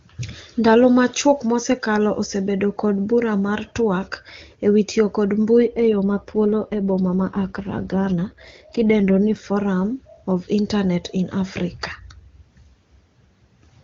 Ndalo machuok mosekalo osebedo kod bura mar twak ewi tiyo kod mbui eyo ma thuolo eboma ma Accra ,Ghana kidendo ni Forum of Internet in Afrika.